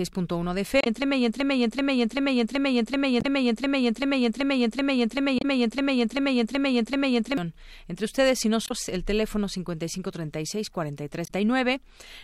96.1 de FM entre ustedes y nosotros, el teléfono y nueve